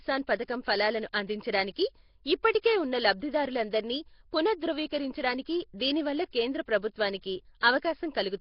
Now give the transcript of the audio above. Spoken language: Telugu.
కిసాన్ పథకం ఫలాలను అందించడానికి, ఇప్పటికే ఉన్న లబ్ధిదారులందరినీ పునఃధృవీకరించడానికి దీనివల్ల కేంద్ర ప్రభుత్వానికి అవకాశం